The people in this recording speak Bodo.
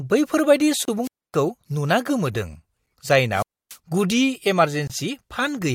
बैफोरबायदि सुबुंफोरखौ नुना गोमोदों, जायनाव गुदि एमारजेन्सि फान्ड